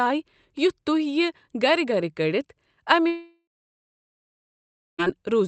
جایۍ یُتھ توہہِ یہِ گرِ گرِ كڈِتھ امہِ روٗزِیو